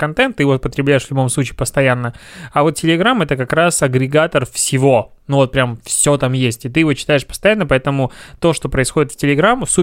контент, ты его потребляешь в любом случае постоянно. А вот Telegram это как раз агрегатор всего. Ну вот прям все там есть, и ты его читаешь постоянно, поэтому то, что происходит в Telegram,